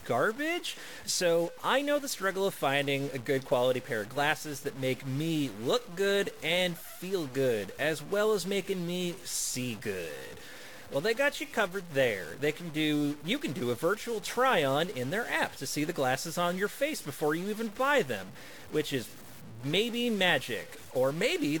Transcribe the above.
garbage. So I know the struggle of finding a good quality pair of glasses that make me look good and feel good, as well as making me see good. Well, they got you covered there. They can do you can do a virtual try-on in their app to see the glasses on your face before you even buy them, which is maybe magic or maybe